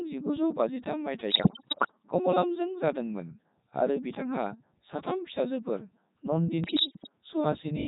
1953 माइथायाव कम'लामजों जादोंमोन आरो बिथांहा साथाम फिसाजोफोर नन्दिनी, सुहासिनी